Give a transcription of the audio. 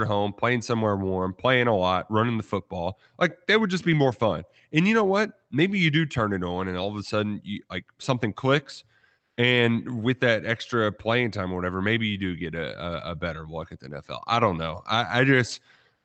to home, playing somewhere warm, playing a lot, running the football. Like that would just be more fun. And you know what? Maybe you do turn it on, and all of a sudden, you, like something clicks. And with that extra playing time or whatever, maybe you do get a, a, a better look at the NFL. I don't know. I, I just,